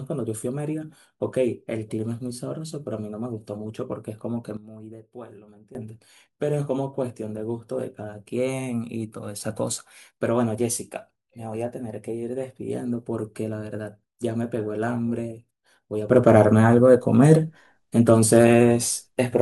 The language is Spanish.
cuando yo fui a Mérida, ok, el clima es muy sabroso, pero a mí no me gustó mucho porque es como que muy de pueblo, ¿me entiendes? Pero es como cuestión de gusto de cada quien y toda esa cosa. Pero bueno, Jessica, me voy a tener que ir despidiendo porque la verdad ya me pegó el hambre. Voy a prepararme algo de comer. Entonces, espero